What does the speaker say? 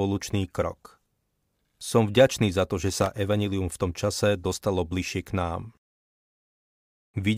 revolučný krok. Som vďačný za to, že sa Evangelium v tom čase dostalo bližšie k nám. Videli